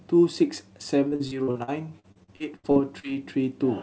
two six seven zero nine eight four three three two